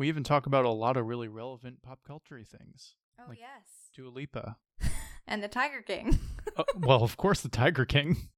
we even talk about a lot of really relevant pop culture things. Oh, like yes. Dua Lipa. and the Tiger King. uh, well, of course, the Tiger King.